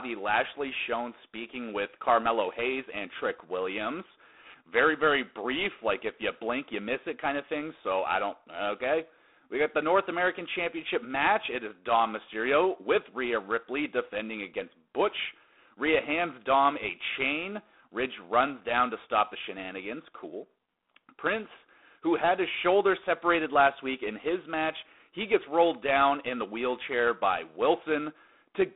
Lashley shown speaking with Carmelo Hayes and Trick Williams very, very brief, like if you blink, you miss it kind of thing. So I don't, okay. We got the North American Championship match. It is Dom Mysterio with Rhea Ripley defending against Butch. Rhea hands Dom a chain. Ridge runs down to stop the shenanigans. Cool. Prince, who had his shoulder separated last week in his match, he gets rolled down in the wheelchair by Wilson to